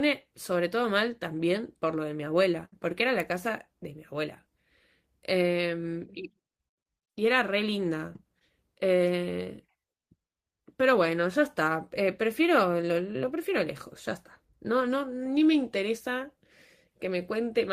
pone sobre todo mal también por lo de mi abuela, porque era la casa de mi abuela. Eh, y, y era re linda. Eh, pero bueno, ya está. Eh, prefiero, lo, lo prefiero lejos, ya está. No, no, ni me interesa que me cuente